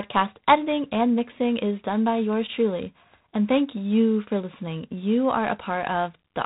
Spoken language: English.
Podcast editing and mixing is done by yours truly. And thank you for listening. You are a part of the